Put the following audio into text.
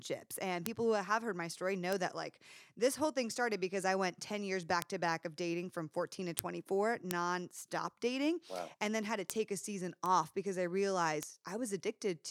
and people who have heard my story know that like this whole thing started because i went 10 years back to back of dating from 14 to 24 non-stop dating wow. and then had to take a season off because i realized i was addicted